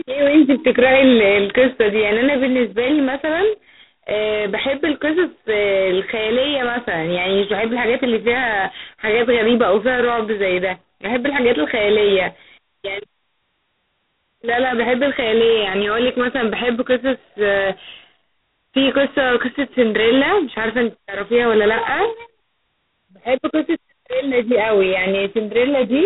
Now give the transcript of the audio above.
ايه وانتي بتقراي ال- القصه دي يعني انا بالنسبه لي مثلا آه، بحب القصص آه، الخياليه مثلا يعني مش بحب الحاجات اللي فيها حاجات غريبه او فيها رعب زي ده بحب الحاجات الخياليه يعني لا لا بحب الخياليه يعني اقول لك مثلا بحب قصص آه، في قصه قصه سندريلا مش عارفه انت تعرفيها ولا لا بحب قصه سندريلا دي قوي يعني سندريلا دي